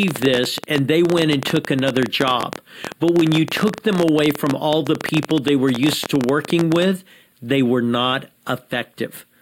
this, and they went and took another job. But when you took them away from all the people they were used to working with, they were not effective.